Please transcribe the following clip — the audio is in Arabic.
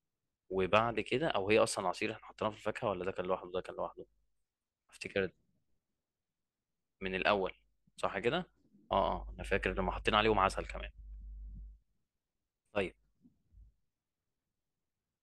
وبعد كده او هي اصلا عصير احنا حطيناه في الفاكهه ولا ده كان لوحده ده كان لوحده افتكر من الاول صح كده اه اه انا فاكر لما حطينا عليهم عسل كمان طيب